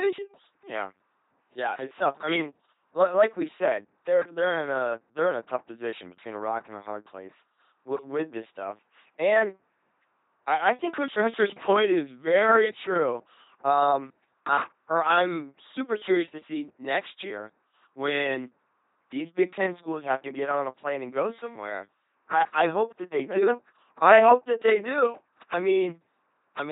decisions. Yeah, yeah, it's tough. I mean, l- like we said, they're they're in a they're in a tough position between a rock and a hard place w- with this stuff, and I, I think Coach Dresser's point is very true. Um, I, or I'm super curious to see next year when these Big Ten schools have to get on a plane and go somewhere I, I hope that they do. right? I hope that they do. I mean, I mean